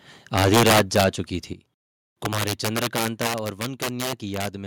आधी रात जा चुकी थी कुमारी चंद्रकांता और वन कन्या की याद में